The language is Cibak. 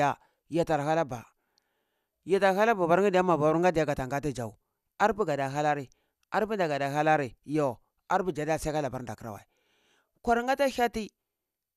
yatar hana ndeh ya ta hana babar nhe diya gata ngahti ndzau arpeh gada halari arepinda gada hanari yhu arpehi ndzadiya siya ka labarn da kar weh nkwar yeh ada hyeti